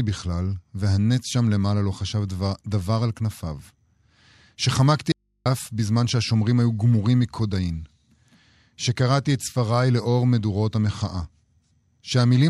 בכלל, והנץ שם למעלה לא חשב דבר, דבר על כנפיו. שחמקתי הדף בזמן שהשומרים היו גמורים מקודאין. שקראתי את ספריי לאור מדורות המחאה. שהמילים